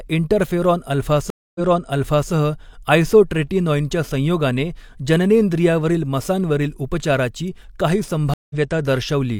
Interferon अल्फासह आयसोट्रेटिनाॅइनच्या संयोगाने जननेंद्रियावरील मसांवरील उपचाराची काही संभाव्यता दर्शवली.